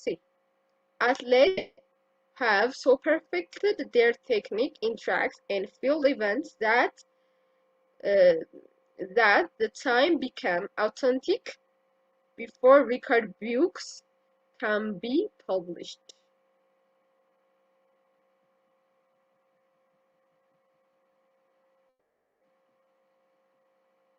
C. Athletes have so perfected their technique in tracks and field events that uh, that the time became authentic before Richard books can be published.